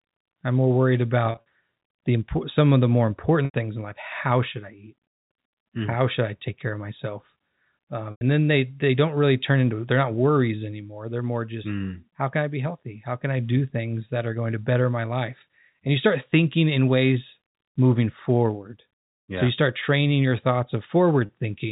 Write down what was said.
I'm more worried about the impor- some of the more important things in life. How should I eat? Mm. How should I take care of myself? Um, and then they they don't really turn into they're not worries anymore. They're more just mm. how can I be healthy? How can I do things that are going to better my life? And you start thinking in ways moving forward. Yeah. So you start training your thoughts of forward thinking.